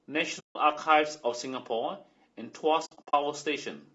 National Archives of Singapore and Tuas Power Station